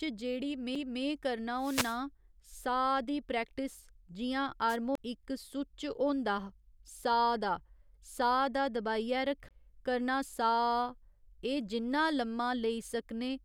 जेह्ड़ी में करना होन्ना साऽ दी प्रैक्टिस जि'यां हारमोनियम इक सुच्च होंदा साऽ दा साऽ दा दबाइयै रक्खना करना साऽऽऽऽऽ एह् जिन्ना लम्मा लेई सकने